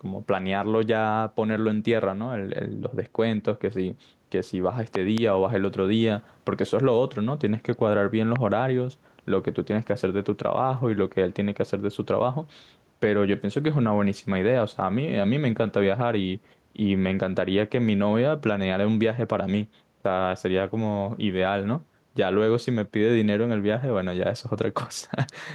como planearlo ya, ponerlo en tierra, ¿no? El- el- los descuentos, que si, que si vas este día o vas el otro día, porque eso es lo otro, ¿no? Tienes que cuadrar bien los horarios, lo que tú tienes que hacer de tu trabajo y lo que él tiene que hacer de su trabajo pero yo pienso que es una buenísima idea. O sea, a mí, a mí me encanta viajar y, y me encantaría que mi novia planeara un viaje para mí. O sea, sería como ideal, ¿no? Ya luego si me pide dinero en el viaje, bueno, ya eso es otra cosa.